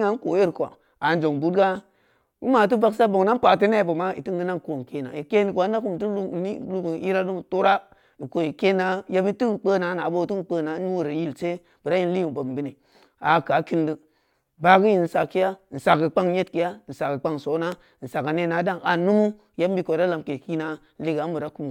ningn’a nko yeureu ko a’an zong buud ga, nma ti vagsa boon dan pati ne be ma efi geu nan koon kena ekeen ni ko nda kumti lu – ni lumu ira lumu toora bo ko e keena yebed ti in pkeuna na’a bo ti in pkeuna in weureu yilse bura in liin be bob bini, a’a keu a keun di, ba’ geu in sa keya nsa keu pkaang yed keya nsa keu pkaang yed keya nsa keu pkang sona nsa keu nena danan numu yebm bid ko dai lamke kiina leugeu am bereu kum